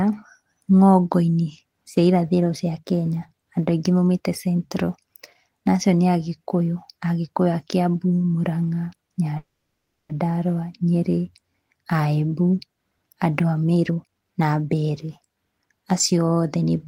ng'ongo-inĩ cia irathĩro cia Kenya, andũ angĩ maumĩte Central, na acio nĩ Agĩkũyũ, Agĩkũyũ a Kĩambu, Mũrang'a, Nyandarua, Nyeri, a Embu, andũ a Mĩrũ na Mbeere. Acio othe nĩ